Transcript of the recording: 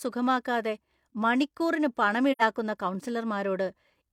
സുഖമാക്കാതെ മണിക്കൂറിനു പണം ഈടാക്കുന്ന കൗൺസലർമാരോട്